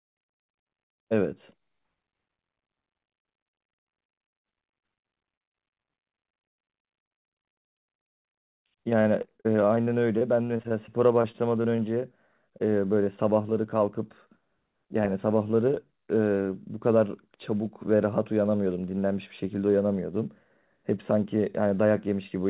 Evet. Yani e, aynen öyle. Ben mesela spora başlamadan önce e, böyle sabahları kalkıp yani sabahları e, bu kadar çabuk ve rahat uyanamıyordum. Dinlenmiş bir şekilde uyanamıyordum. Hep sanki yani dayak yemiş gibi